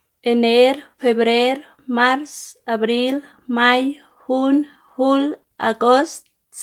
Ener, febrer, mars, abril, may, jun, jul, agost,